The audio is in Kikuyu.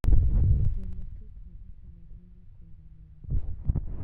Geria tu tũone kana nĩ ĩgũkũiganĩra